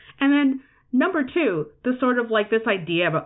And then number two, the sort of like this idea about